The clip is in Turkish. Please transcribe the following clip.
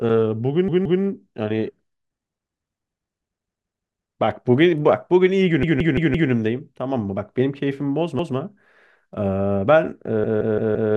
e, bugün yani bak bugün bak bugün iyi günümdeyim. Tamam mı? Bak benim keyfimi bozma. E, ben